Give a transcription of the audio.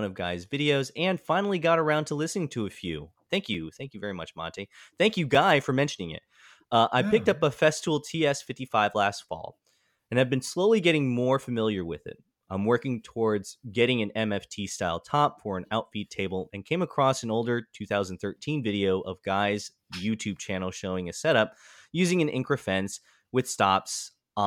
of Guy's videos and finally got around to listening to a few. Thank you. Thank you very much, Monty. Thank you, Guy, for mentioning it. Uh, I picked up oh. a Festool TS55 last fall, and I've been slowly getting more familiar with it. I'm working towards getting an MFT style top for an outfeed table and came across an older 2013 video of Guy's YouTube channel showing a setup using an Incra fence with stops